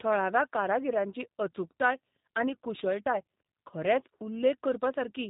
थळाव्या कारागिरांची अचूकताय आनी कुशळटाय खरेंच उल्लेख करपासारकी.